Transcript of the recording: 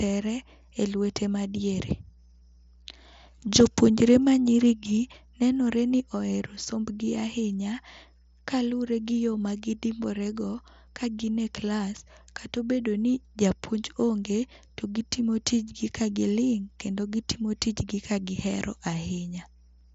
tere elwete madiere. Jopuonjre manyiri gi, nenore ni ohero sombgi ahinya kaluwore gi yoo magidimborego ka gin e klas kata obedo ni japuonj onge to gitimo tijgi ka giling' kendo gitimo tijgi ka gihero ahinya.